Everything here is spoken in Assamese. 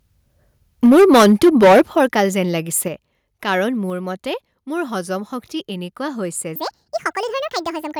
মোৰ মনটো বৰ ফৰকাল যেন লাগিছে কাৰণ মোৰ মতে মোৰ হজম শক্তি এনেকুৱা হৈছে যে ই সকলো ধৰণৰ খাদ্য হজম